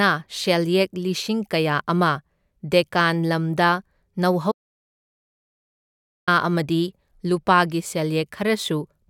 ꯁꯦꯜꯌꯦꯛ ꯂꯤꯁꯤꯡ ꯀꯌꯥ ꯑꯃ ꯗꯦꯛꯀꯥꯟ ꯂꯝꯗꯝꯗ ꯅꯧꯍꯧꯅꯅ ꯁꯅꯥ ꯑꯃꯗꯤ ꯂꯨꯄꯥꯒꯤ ꯁꯦꯜꯌꯦꯛ ꯈꯔꯁꯨ